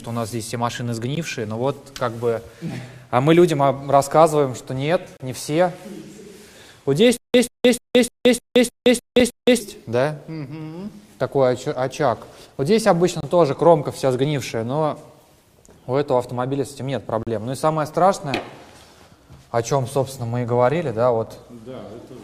что у нас здесь все машины сгнившие, но вот как бы... А мы людям рассказываем, что нет, не все. Вот здесь есть, да? Такой очаг. Вот здесь обычно тоже кромка вся сгнившая, но у этого автомобиля с этим нет проблем. Ну и самое страшное, о чем, собственно, мы и говорили, да, вот. Да, это,